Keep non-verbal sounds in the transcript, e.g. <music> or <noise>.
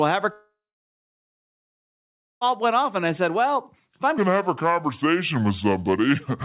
we'll have a bulb went off, and I said, Well, if I'm going to have a conversation with somebody <laughs>